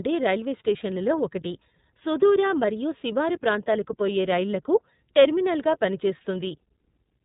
ఉండే రైల్వే స్టేషన్లలో ఒకటి, సుదూర మరియు శివారుప్రాంతాలకు పోయే రైళ్లకు టెర్మినల్గా పనిచేస్తుంది.